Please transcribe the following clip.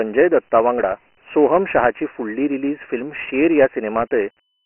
संजय दत्तावांगडा, सोहम शहाची फुडली रिलीज फिल्म शेर ह्या सिनेमांतय,